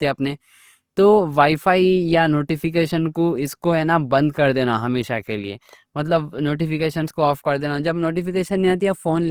ہیں۔ تو وائی فائی یا نوٹیفکیشن کو بند کر دینا ہمیشہ کے لیے، مطلب نوٹیفکیشن کو آف کر دینا۔ جب نوٹیفکیشن نہیں آتی آپ فون